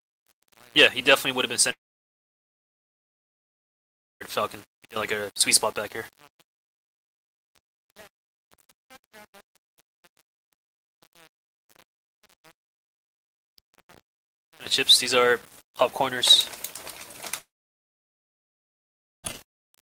those. Yeah, he definitely would have been sent guard Falcon if he did like a sweet spot back here. Wow, this is, this is really close right now. Yeah. yeah. you see, he tried to grab Legend and it gets tethered, right? So yeah, like you yeah. said, it's, it's kind of hard to kind of hard. Yeah. Kind of chips. These are pop corners.